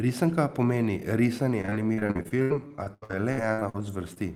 Risanka pomeni risani animirani film, a to je le ena od zvrsti.